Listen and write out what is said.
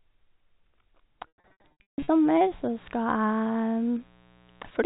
I sommer så skal jeg